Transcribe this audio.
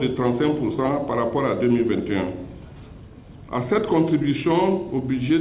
de 35% par rapport à 2021. À cette contribution au budget